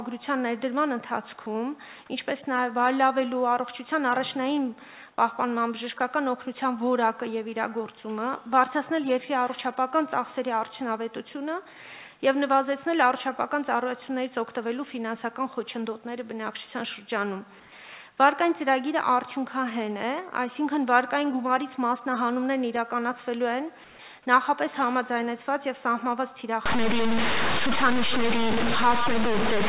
ապահովագրության ներդրման ընթացքում, ինչպես նաև վարլավելու առողջության առաջնային պահպանման բժշկական օգնության որակը եւ իրագործումը, բարձրացնել երկրի առողջապահական ծախսերի արդյունավետությունը եւ նվազեցնել առողջապահական ծառայություններից օգտվելու ֆինանսական խոչընդոտները բնակչության շրջանում։ Վարկային ծրագիրը արդյունքահեն է, այսինքն վարկային գումարից մասնահանումներն իրականացվելու են նախապես համաձայնեցված եւ սահմանված թիրախների ցուցանիշների հասնելու դեպքում